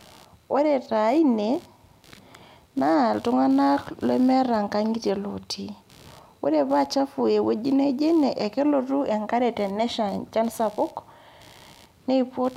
ore taa ene naa ltung'anak lemeeta nkaang'itie lootii. Ore pee chafuu ewueji najii ene kelotuu enkaare tene shaa enchaan sapaku neipuut